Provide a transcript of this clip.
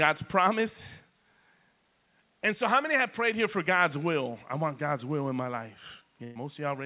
God's promise. And so, how many have prayed here for God's will? I want God's will in my life. Yeah, most of y'all raise